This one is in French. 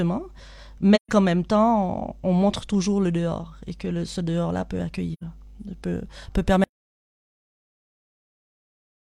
mais qu'en même temps, on, montre toujours le dehors et que ce dehors-là peut accueillir, peut, peut permettre Gillon